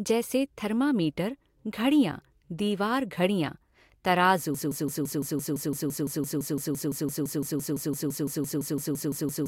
जैसे थर्मामीटर, घड़ियाँ, दीवार घड़ियाँ, तराजू, सकते